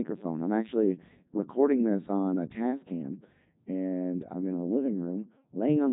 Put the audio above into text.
microphone. I'm actually recording this on a Tascam, and I'm in a living room, laying on